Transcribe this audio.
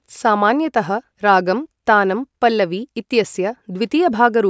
सामान्यतः रागं तानं पल्लवि इत्यस्य द्वितीयभागरूपेण